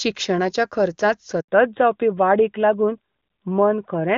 शिक्षणाच्या खर्चांत सतत जावपी वाडीक लागून मन खरेंच